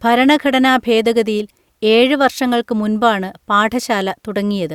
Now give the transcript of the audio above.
ഭരണഘടനാ ഭേദഗതിയിൽ ഏഴ് വർഷങ്ങൾക്ക് മുൻപാണ് പാഠശാല തുടങ്ങിയത്